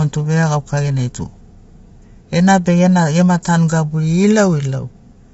tu veregauka genai tu enabe ena gema tanu gaburi ilauilau